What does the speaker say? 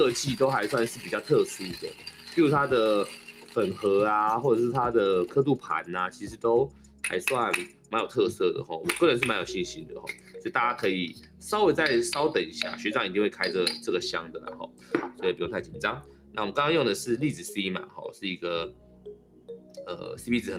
计都还算是比较特殊的，比如它的粉盒啊，或者是它的刻度盘呐，其实都。还算蛮有特色的哈，我个人是蛮有信心的哈，所以大家可以稍微再稍等一下，学长一定会开这这个箱的哈，所以不用太紧张。那我们刚刚用的是粒子 C 嘛哈，是一个呃 CP 值很